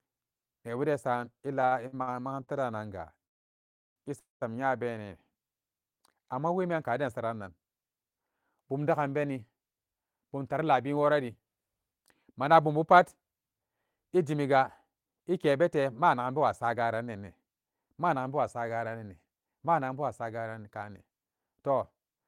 nebuden esan ela ema emakaranta dananga esamnyabene amma wemiyan kaden in saran bum dagan beni bum tari laabin worari manabumbu pat e jimiga ekebete managan bewa sagarannanne, managan bewa sagaranne, managan bewa sagaran kane toh